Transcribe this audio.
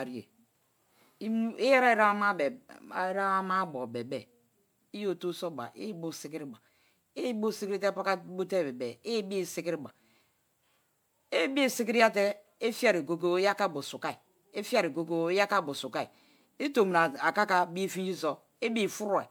briye iyeri erebo amabo ị oto so̱ ba, i̱ ọto so̱ te̱ be̱be̱ ị ibu sikiriba i ibusikiri te pakabote-e ibii sikiria te̱ ifiare goye-goye. Iya ka bo sukai, ifiere goye-goye̱ i̱yaka bo̱ sukai̱. I̱ tomini akaka bifingi so̱ ibi furui